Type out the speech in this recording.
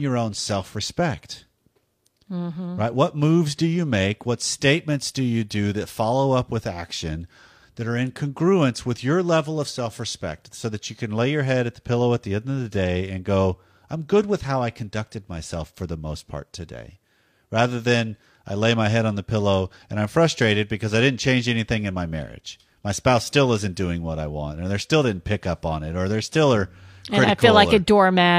your own self respect? Mm-hmm. Right? What moves do you make? What statements do you do that follow up with action that are in congruence with your level of self respect so that you can lay your head at the pillow at the end of the day and go, I'm good with how I conducted myself for the most part today, rather than I lay my head on the pillow and I'm frustrated because I didn't change anything in my marriage my spouse still isn't doing what I want, or they still didn't pick up on it, or they're still are. And I feel like or, a doormat,